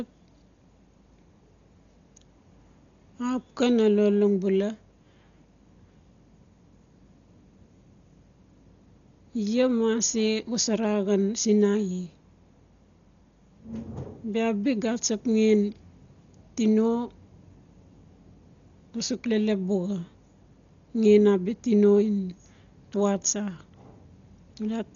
axap ka na lolong bula iaa mu a se wasara xan senae bia bi ga atsap ngan tino a suk lelep bura ngan a bia tino ngan towatsa.